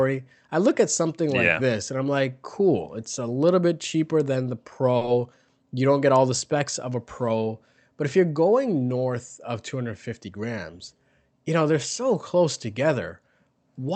I look at something like yeah. this and I'm like, cool, it's a little bit cheaper than the pro. You don't get all the specs of a pro. But if you're going north of 250 grams, you know, they're so close together. Why